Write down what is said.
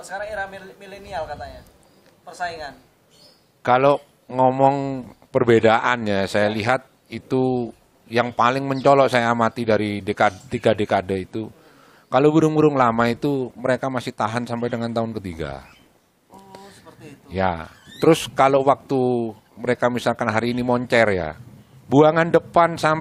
sekarang era milenial katanya persaingan. Kalau ngomong perbedaannya saya ya. lihat itu yang paling mencolok saya amati dari dekade, tiga dekade itu kalau burung-burung lama itu mereka masih tahan sampai dengan tahun ketiga. Oh, seperti itu. Ya. Terus kalau waktu mereka misalkan hari ini moncer ya, buangan depan sampai